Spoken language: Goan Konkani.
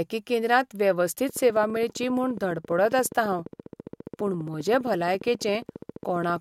केंद्रांत वेवस्थीत सेवा मेळची म्हूण धडपडत आसतां हांव. पूण म्हजे भलायकेचें कोणाकूच